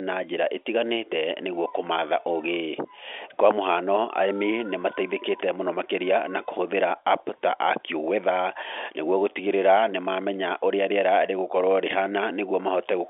na njĩra ĩtiganĩte nĩguo kũmatha ũũgĩ. Kwa mũhano arĩmi nĩmateithĩkĩte mũno makĩria na kũhũthĩra app ta aqueweather, nĩguo gũtigĩrĩra nĩmamenya ũrĩa rĩera rĩgũkorwo rĩhana nĩguo mahote